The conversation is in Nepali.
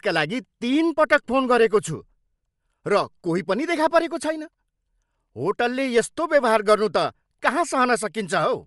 लागि तिनपटक फोन गरेको छु, र कोही पनि देखा परेको छैन! होटलले यस्तो व्यवहार गर्नु त कहाँ सहन सकिन्छ हौ।